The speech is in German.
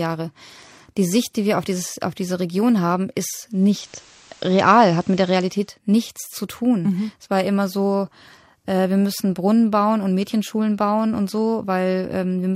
Jahre. Die Sicht, die wir auf, dieses, auf diese Region haben, ist nicht real, hat mit der Realität nichts zu tun. Mhm. Es war immer so, äh, wir müssen Brunnen bauen und Mädchenschulen bauen und so, weil ähm, wir